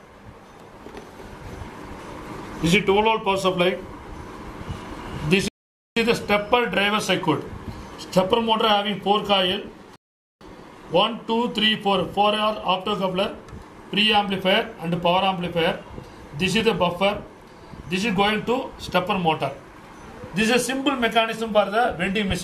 this is 2 volt power supply this is the stepper driver circuit stepper motor having 4 coil 1 2 3 4 4 hour optocoupler preamplifier and power amplifier this is the buffer This is going to stepper motor. This is a simple mechanism for the vending machine.